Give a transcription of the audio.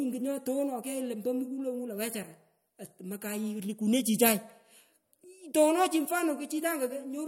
ngut nyoto ngono key lo ompo mukulowungu lo wechara och omokan lukune chachai toghone chi mfano ko chitanga